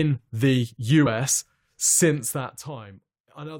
in the US since that time. In other